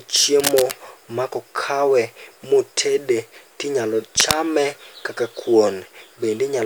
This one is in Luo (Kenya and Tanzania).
chiemo ma kokawe motede to inyalo chame kaka kuon. Bende inyalo